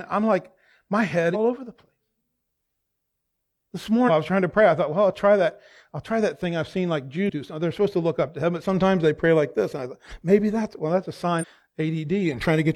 I'm like, my head all over the place. This morning, while I was trying to pray, I thought, well, I'll try that. I'll try that thing I've seen like Jews do. So they're supposed to look up to heaven, but sometimes they pray like this. And I thought, maybe that's well, that's a sign ADD and trying to get